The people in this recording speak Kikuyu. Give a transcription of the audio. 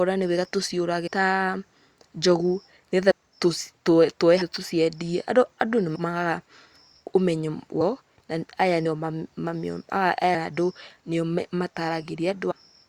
ni wega tũciurage ta njogu nĩ getha tũoe icio tũciendie. Andũ ni magaga ũmenyo na aya nĩo ma, aya andũ nĩo mataragĩria andũ